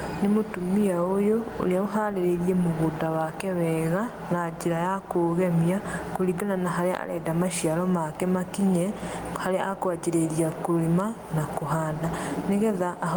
nĩ mũtumia ũyũ, ũrĩa ũharĩrĩirie mũgũnda wake wega, na njĩra ya kũũgemia, kũringana na harĩa arenda maciaro make makinye, harĩa a kwanjĩrĩria kũrĩma, na kũhanda. Nĩgetha